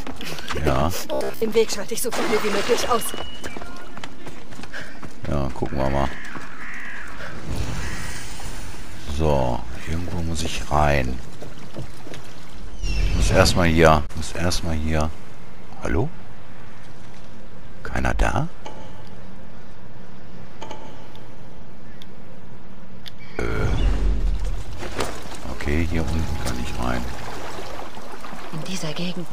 Ja. Und auf dem Weg schalte ich so viel wie möglich aus. Ja, gucken wir mal. So, irgendwo muss ich rein. Ich muss erstmal hier, muss erstmal hier. Hallo? Keiner da? Okay, hier unten kann ich rein. In dieser Gegend